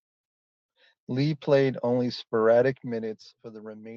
Lee played only sporadic minutes for the remaining